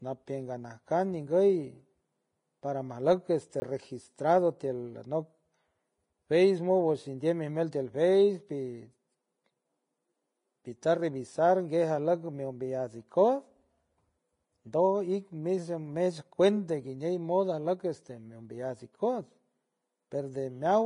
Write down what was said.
napeonan kants nguy paraj maloc este registrado tiel anock facebook washindei mi miel tiel face di ti tar revisar alock mi umbeyuts ikoots tow jik jis mi mesh cuente guñiej moda a loock este mi umbeyuts ikoots pero de meowan